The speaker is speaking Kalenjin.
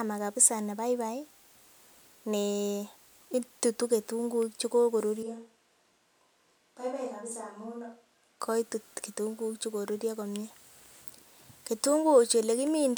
mama kabisa nekabai nee itutu ketunguuk chekokoruryo baibai kabisa amun koitu ketunguuk chekokoruryo komie. Kitunguuk chuu olekimindo